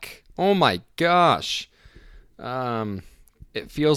Oh my gosh. Um, it feels